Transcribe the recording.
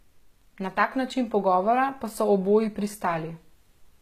Na tak način pogovora pa so oboji pristali.